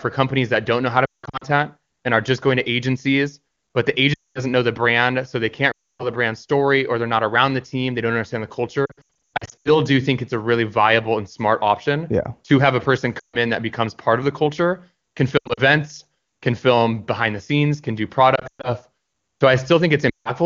for companies that don't know how to make content and are just going to agencies but the agency doesn't know the brand so they can't the brand story or they're not around the team they don't understand the culture i still do think it's a really viable and smart option yeah. to have a person come in that becomes part of the culture can film events can film behind the scenes, can do product stuff. So I still think it's impactful.